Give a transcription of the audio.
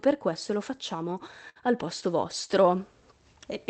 per questo lo facciamo al posto vostro. E